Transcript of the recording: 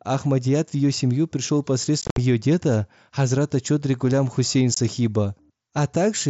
Ахмадият в ее семью пришел посредством ее деда Хазрата Чодри Гулям Хусейн Сахиба, а также